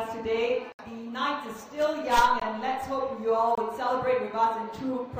us today, the night is still young, and let's hope you all would celebrate with us in true